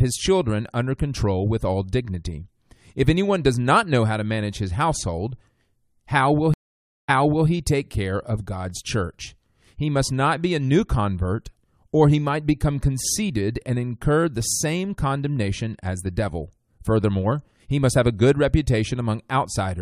his children under control with all dignity. If anyone does not know how to manage his household, how will he take care of God's church? He must not be a new convert, or he might become conceited and incur the same condemnation as the devil. Furthermore, he must have a good reputation among outsiders